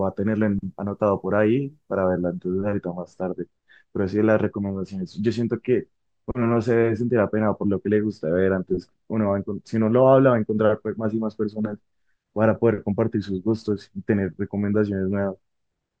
a tenerlo en- anotado por ahí para verla entonces ahorita más tarde. Pero sí, las recomendaciones. Yo siento que uno no se debe sentir apenado por lo que le gusta ver. Antes, uno va a encon- si no lo habla, va a encontrar pues, más y más personas para poder compartir sus gustos y tener recomendaciones nuevas.